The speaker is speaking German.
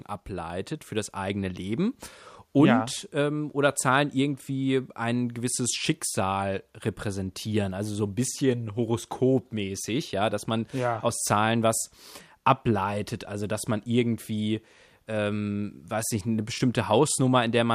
ableitet für das eigene Leben und ja. ähm, oder Zahlen irgendwie ein gewisses Schicksal repräsentieren, also so ein bisschen horoskopmäßig, ja, dass man ja. aus Zahlen was ableitet, also dass man irgendwie ähm, weiß nicht, eine bestimmte Hausnummer, in der